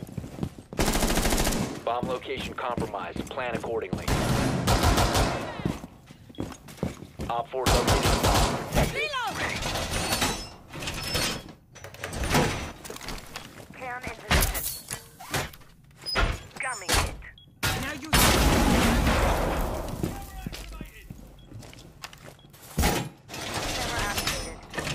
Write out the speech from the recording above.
Bomb location compromised. Plan accordingly. OpFor located.